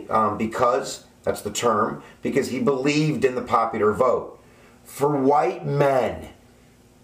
um, because, that's the term, because he believed in the popular vote. For white men,